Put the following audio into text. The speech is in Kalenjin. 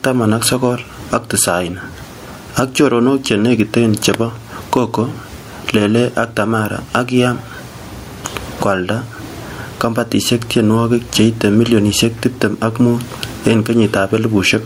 taman ak sogol ak tisaini, ak choronok che nekiten chebo Coco, Lelee ak Tamara ak kian koalda kombatisiekab tiongwokik cheite milionisiek tibtem ak mut en kenyitab elfusiek